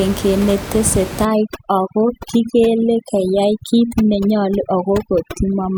kinetesetai .Oko kikilege keyai kit nenyolu okot kotkomoyoe